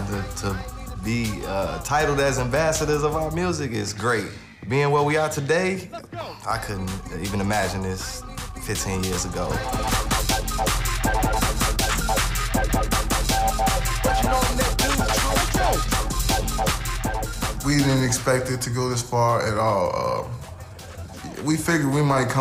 to, to be uh, titled as ambassadors of our music is great. Being where we are today, I couldn't even imagine this 15 years ago. We didn't expect it to go this far at all. Uh, we figured we might come